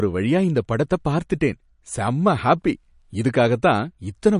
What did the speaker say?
வழியா இந்த படத்த பார்த்துட்டேன், செம்ம ஹாப்பி. இதுக்காக தான் இத்தன